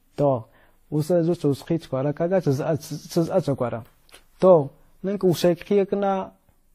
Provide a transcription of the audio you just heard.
To wasila, ussa zu wude tse wussa baya iyalwa tse zida tse kwara to na w ka wussa biya kana